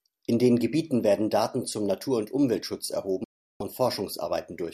In den Gebieten werden Daten zum Natur- und Umweltschutz erhoben und Forschungsarbeiten